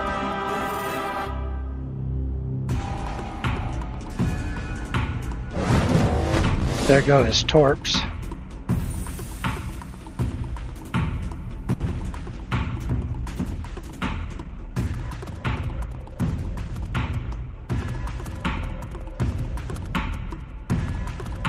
There go his torps.